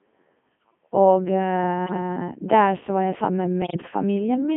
Og der så var jeg sammen med familien min.